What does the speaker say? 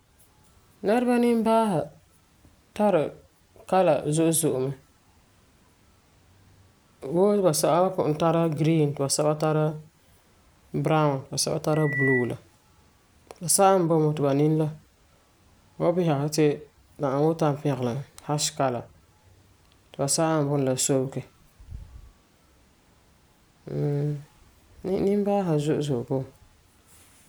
Nɛreba nimbaasi tari colour zo'e zo'e mɛ. Wuu basɛba wan kɔ'ɔm tara green ti basɛba tara Brown ti basɛba tara blue la. Basɛba me boi mɛ ti ba nini la fu san bisa na ani wuu tampɛgelum la. Ash colour. Ti basɛba me bunɔ sobege. Mmm, nimbaasi zo'e zo'e boi mɛ.